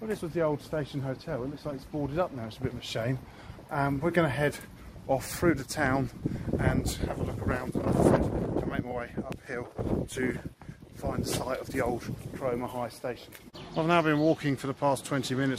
Well, this was the old station hotel. It looks like it's boarded up now. It's a bit of a shame. Um, we're going to head off through the town and have a look around and make my way uphill to find the site of the old Cromer High Station. I've now been walking for the past 20 minutes